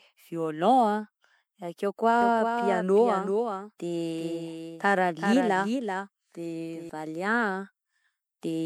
violon, ake koa piano a, de taralila, de valiha a, de